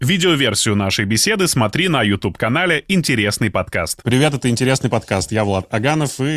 Видеоверсию нашей беседы смотри на YouTube-канале «Интересный подкаст». Привет, это «Интересный подкаст». Я Влад Аганов и